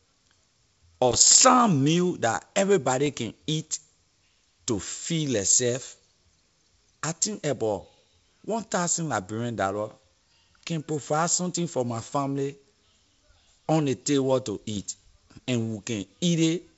a sound meal dah everybody can eat to feed lehself I think abor one thousand liberian dollar can provide something for my family on ley table to eat and we can eat ley